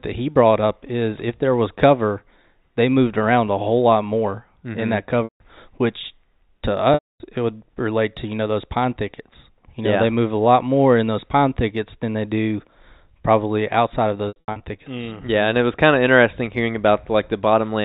that he brought up is if there was cover, they moved around a whole lot more mm-hmm. in that cover, which to us it would relate to you know those pine thickets. You know yeah. they move a lot more in those pine thickets than they do probably outside of those pine thickets. Mm. Yeah, and it was kind of interesting hearing about the, like the bottomland